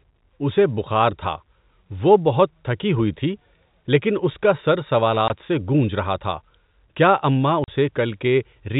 اسے بخار تھا۔ وہ بہت تھکی ہوئی تھی لیکن اس کا سر سوالات سے گونج رہا تھا، کیا اماں اسے کل کے